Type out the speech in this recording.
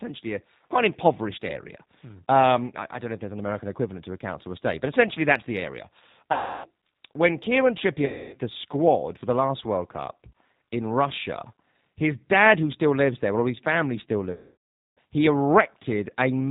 essentially a quite impoverished area. Mm. Um, I, I, don't know if there's an American equivalent to a council estate, but essentially that's the area. when Kieran Trippier the squad for the last World Cup in Russia, his dad, who still lives there, well, his family still live he erected a